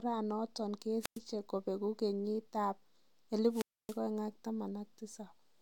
oranoton kesije kobengu keyiitab 2017.